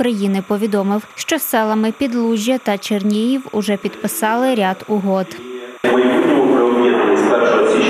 України, повідомив, що селами Підлужжя та Черніїв уже підписали ряд угод. Майбутньому про з 1